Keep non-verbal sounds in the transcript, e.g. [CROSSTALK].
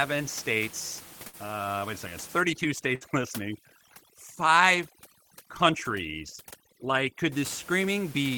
states. Uh, wait a second. It's 32 states [LAUGHS] listening. Five countries. Like, could the screaming be